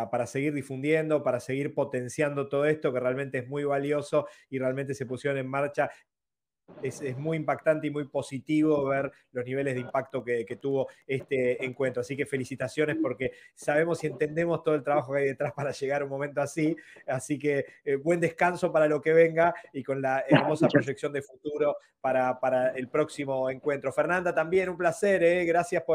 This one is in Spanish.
para, seguir difundiendo, para seguir potenciando todo esto que realmente es muy valioso y realmente se pusieron en marcha es, muy impactante y muy positivo ver los niveles de impacto que, tuvo este encuentro. Así que felicitaciones porque sabemos y entendemos todo el trabajo que hay detrás para llegar a un momento así. Así que eh, buen descanso para lo que venga y con la hermosa proyección de futuro para, para el próximo encuentro. Fernanda, también un placer. Eh. Gracias por,